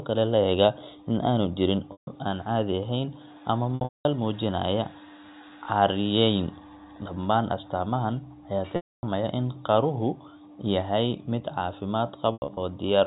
kale la eegaa in aanu jirin aan caadi ahayn ama muuqaal muujinaya caaryeyn. Dhammaan astaamahan ayaa tilmaamaya in qaruhu yahay mid caafimaad qaba oo diyaar